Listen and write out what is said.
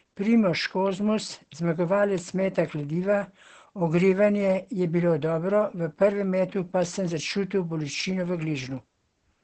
Primož Kozmus, zmagovalec meta kladiva: "Ogrevanje je bilo dobro, v prvem metu pa sem začutil bolečino v gležnju.